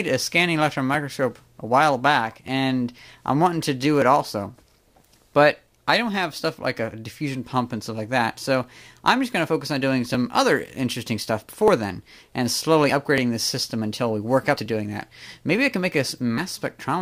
a scanning electron microscope a while back, and I'm wanting to do it also. But I don't have stuff like a diffusion pump and stuff like that, so I'm just going to focus on doing some other interesting stuff before then, and slowly upgrading this system until we work up to doing that. Maybe I can make a mass spectrometer